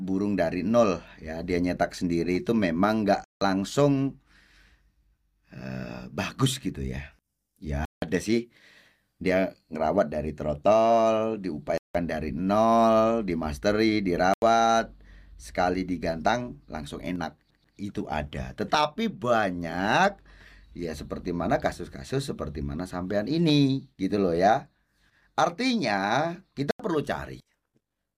burung dari nol, ya dia nyetak sendiri itu memang nggak langsung uh, bagus gitu ya Ya ada sih. Dia ngerawat dari trotol, diupayakan dari nol, dimasteri, dirawat. Sekali digantang langsung enak. Itu ada. Tetapi banyak ya seperti mana kasus-kasus seperti mana sampean ini gitu loh ya. Artinya kita perlu cari.